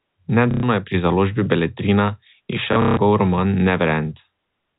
Nedavno je pri založbi Beletrina izšel njegov roman Neverend.